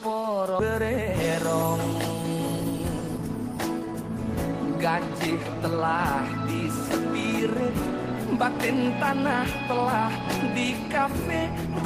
porotin bererong Gajih telah disepirit batin tanah telah di kafe